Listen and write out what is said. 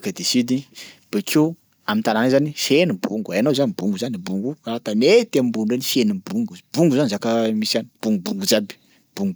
du sud. Bakeo am'tanàna io zany feno bongo hainao zany bongo zany? Bongo io raha tanety ambony eny feno bongo, bongo zany zaka misy any, bongobongo jiaby, bongobongo